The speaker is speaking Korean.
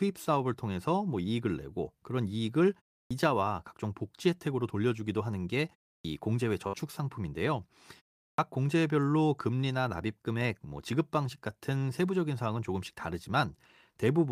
수입 사업을 통해서 뭐 이익을 내고 그런 이익을 이자와 각종 복지 혜택으로 돌려주기도 하는 게 이 공제회 저축 상품인데요. 각 공제별로 금리나 납입 금액, 뭐 지급 방식 같은 세부적인 사항은 조금씩 다르지만 대부분